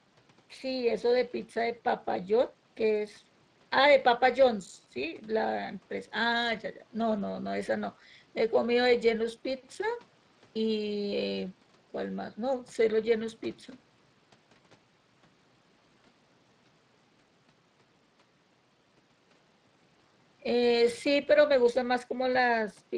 sí, eso de pizza de Papa John, que es, ah, de Papa John's, sí, la empresa. Ah, ya, ya. No, no, no, esa no. He comido de Genus Pizza y eh, ¿cuál más? No, solo Genus Pizza. Eh, sí, pero me gustan más como las